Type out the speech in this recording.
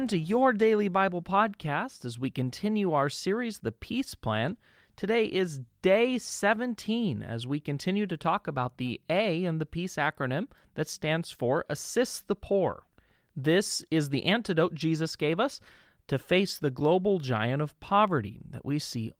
to your daily Bible podcast as we continue our series, The Peace Plan. Today is day 17 as we continue to talk about the A in the PEACE acronym that stands for Assist the Poor. This is the antidote Jesus gave us to face the global giant of poverty that we see